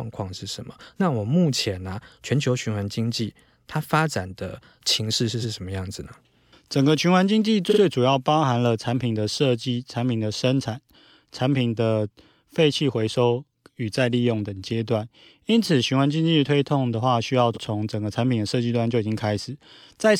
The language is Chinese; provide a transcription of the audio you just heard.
况是什么。那我目前呢，全球循环经济它发展的情势是什么样子呢？整个循环经济最主要包含了产品的设计、产品的生产、产品的废弃回收。与再利用等阶段，因此循环经济的推动的话，需要从整个产品的设计端就已经开始。在